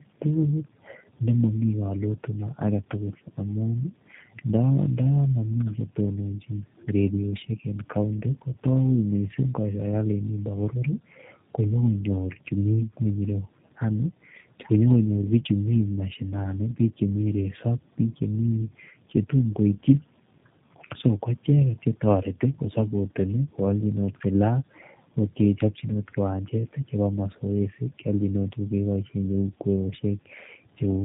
tukul nemomi kolotuno amun ndoyon momi netononjin urerioshek en county ko too uuii mising koit serikalit nimbo boror konyokonyor chumii ngweny ireyu, yaani konyokonyor bichu mii mashinani biik chemii resob ak biik chetom koityi soko ko icheket chetoreti ko olchinot silaa kochopchinot kiwanjet chebo masoesi, kiolchin oot tukuk chekiboishen cheuu kweyooyek, chheuu